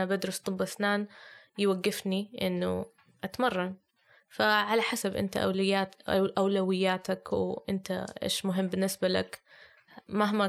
بدرس طب أسنان يوقفني إنه أتمرن فعلى حسب أنت أوليات أولوياتك وأنت إيش مهم بالنسبة لك مهما